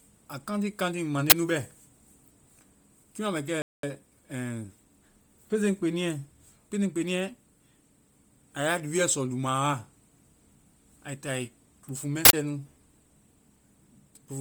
a kani-kani mande nu bɛ. Kiimu a bɛ kɛ. Ɛh, kpeseŋkpeniiɛ. Kpeseŋkpeniiɛ, ai a luɛ sɔ luma wa. Ai taa ai kpoofu mɛsɛnu-kpoofu